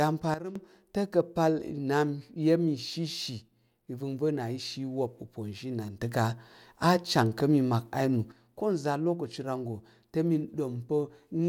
mparəm te ka̱ pal nnap iya̱m ishishi ivəngva̱ na ishi i wop uponzhi ta ka̱ aching fe ka̱ mi mak i na ko nza alokaci ran nggo mi ɗom pa̱